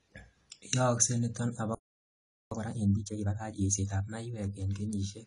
yooksei niton abakora end biik chekibakach yeiset ab maywek en kenyisiek